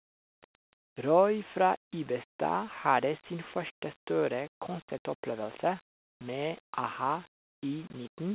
Roy fra Ibestad hadde sin første store konsertopplevelse med a-ha i 19